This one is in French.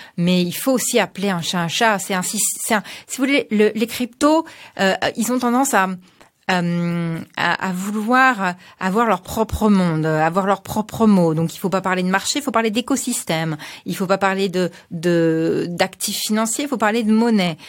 mais il faut aussi appeler un chat un chat. C'est un, si vous voulez, les cryptos, euh, ils ont tendance à euh, à, vouloir avoir leur propre monde, avoir leurs propres mots. Donc, il ne faut pas parler de marché, il faut parler d'écosystème. Il ne faut pas parler de, d'actifs financiers, il faut parler de monnaie.